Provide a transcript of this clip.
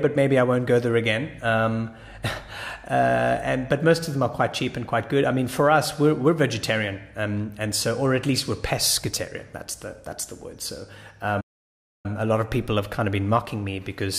but maybe I won't go there again. Um, uh, and but most of them are quite cheap and quite good. I mean, for us, we're, we're vegetarian, um, and so or at least we're pescatarian. That's the that's the word. So um, a lot of people have kind of been mocking me because